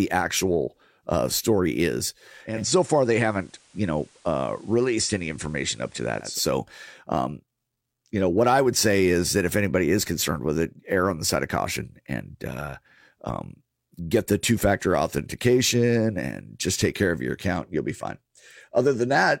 the actual uh, story is. And so far, they haven't, you know, uh, released any information up to that. So, um, you know, what I would say is that if anybody is concerned with it, err on the side of caution and uh, um, get the two factor authentication and just take care of your account. You'll be fine. Other than that,